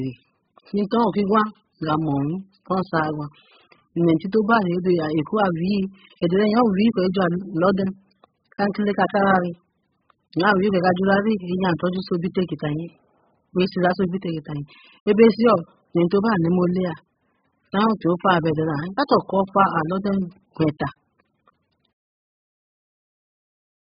seeyo, toma lamelaya tan mpii ofa doan, nkwa ofar loo alode gwen eta, nkor odo obikatanmi